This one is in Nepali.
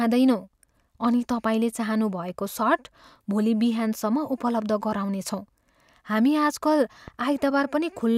चाहँदैनौँ अनि तपाईँले चाहनु भएको सर्ट भोलि बिहानसम्म उपलब्ध गराउनेछौँ। हामी आजकल आइतबार पनि खुल्लै